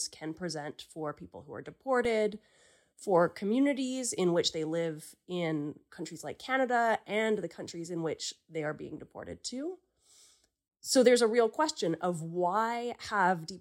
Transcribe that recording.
can present for people who are deported, for communities in which they live in countries like Canada and the countries in which they are being deported to. So there's a real question of why have